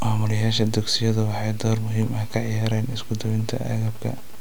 Maamulayaasha dugsiyadu waxay door muhiim ah ka ciyaareen isku duwidda agabka.